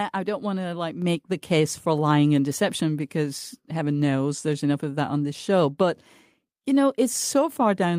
I don't want to like make the case for lying and deception because heaven knows there's enough of that on this show, but you know, it's so far down